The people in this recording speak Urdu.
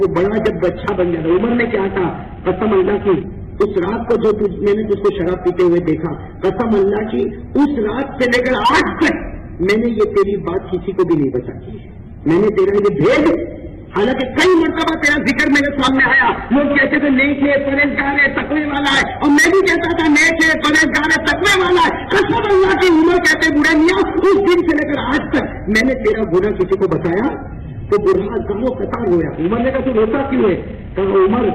دیکھو بڑا جب بچہ بن جاتا عمر میں کیا تھا قسم اللہ کی اس رات کو جو میں نے تجھ کو شراب پیتے ہوئے دیکھا قسم اللہ کی اس رات سے لے کر آج تک میں نے یہ تیری بات کسی کو بھی نہیں بچا کی میں نے تیرا یہ بھید حالانکہ کئی ذکر میرے سامنے آیا لوگ کہتے تھے نہیں چاہیے پرہیز گار ہے تقوی والا ہے اور میں بھی کہتا تھا نئے چاہیے پرہیز گار ہے تقوی والا ہے قسم اللہ کی عمر کہتے برا میاں اس دن سے لے کر آج تک میں نے تیرا گنا کسی کو بتایا تو برا گاؤں قطار ہوا عمر نے کہا تو روتا کیوں ہے کہا عمر